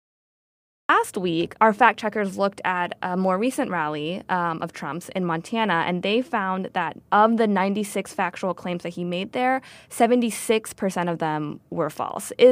last week, our fact checkers looked at a more recent rally um, of Trump's in Montana, and they found that of the 96 factual claims that he made there, 76% of them were false.